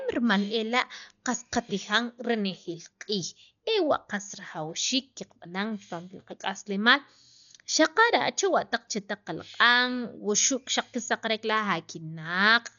rima ela' qas qatijan renejeel q'iij ewa' qas rajawxiik qab'anan pil k'aslemaal xaqara' chewa' taq chetaq qalaq'an wuxu' xaq kisaqarek laj akinaq'